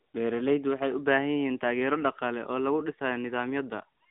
Beeraleydu waxay u baahan yihiin taageero dhaqaale oo lagu dhisayo nidaamyada.